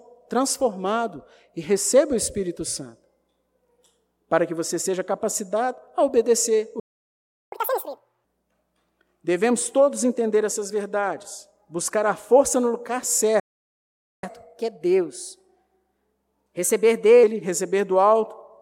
transformado e receba o Espírito Santo, para que você seja capacitado a obedecer o que está sendo instruído. Devemos todos entender essas verdades, buscar a força no lugar certo, que é Deus. Receber dele, receber do alto,